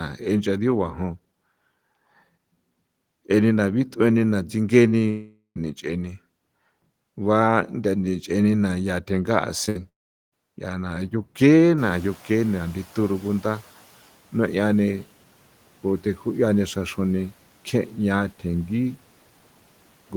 nchadiu jana je nena bithue na ngue ni nchen ngua nthatheche ni nga thengasen nchana yo kena yo kena ncha thi thu rugunda nue nani ju thi xra chruni ncha tengi